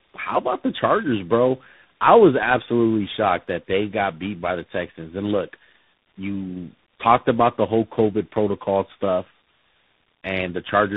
how about the Chargers, bro? I was absolutely shocked that they got beat by the Texans. And look, you talked about the whole COVID protocol stuff, and the Chargers